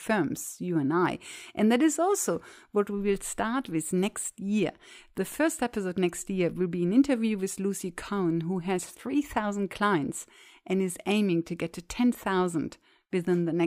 firms, you and I. And that is also what we will start with next year. The first episode next year will be an interview with Lucy Cohn, who has 3,000 clients and is aiming to get to 10,000 within the